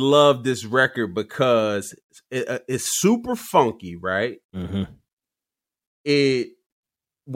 love this record because it, uh, it's super funky, right? Mm-hmm. It